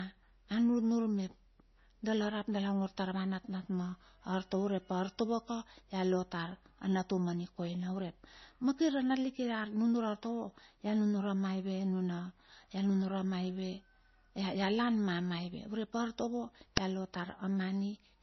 a, a nurnur mep dala rap dala ongor tar ava natnat artovo urep artovo ka ia lo tar a natum ma nikoina. Urep makir a natlik kir a la nunure artovo, ia nunure maive nuna? Ia nunure maive? Ia lan mamai ve? Urep artovo ia lotar a mani,